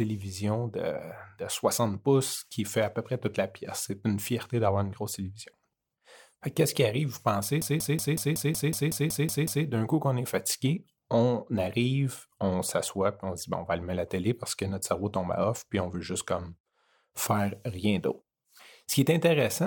télévision de, 60 pouces qui fait à peu près toute la pièce. C'est une fierté d'avoir une grosse télévision. Qu'est-ce qui arrive, vous pensez? D'un coup qu'on est fatigué, on arrive, on s'assoit, on se dit, bon, on va allumer la télé parce que notre cerveau tombe à off, puis on veut juste comme faire rien d'autre. Ce qui est intéressant,